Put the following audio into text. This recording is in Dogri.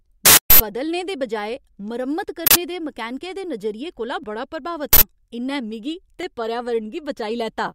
में बदलने दे बजाए मरम्मत करने दे मकैनिकै दे नजरिये कोला बड़ा प्रभावत आं। इ'न्नै मिगी ते पर्यावरण गी बचाई लैता।